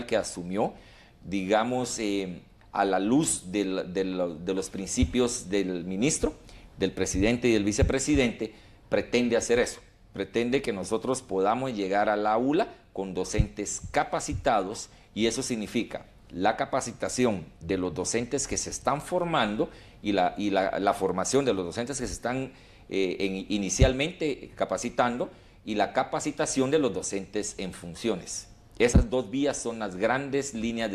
que asumió, digamos, eh, a la luz de los principios del ministro, del presidente y del vicepresidente, pretende hacer eso. Pretende que nosotros podamos llegar a la aula con docentes capacitados y eso significa la capacitación de los docentes que se están formando y la, formación de los docentes que se están eh, inicialmente capacitando y la capacitación de los docentes en funciones. Esas dos vías son las grandes líneas de